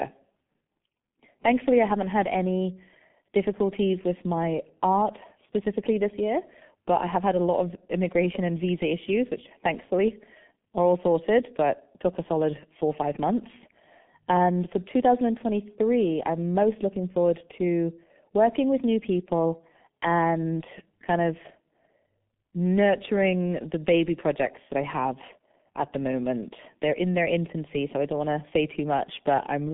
Thankfully, I haven't had any difficulties with my art specifically this year, but I have had a lot of immigration and visa issues, which thankfully are all sorted, but took a solid four five months. And for 2023, I'm most looking forward to working with new people and kind of nurturing the baby projects that I have at the moment. They're in their infancy, so I don't want to say too much, but I'm